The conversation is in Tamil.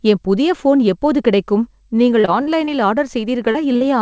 என் புதிய போன் எப்போது கிடைக்கும், நீங்கள் ஆன்லைனில் ஆர்டர் செய்தீர்களா இல்லையா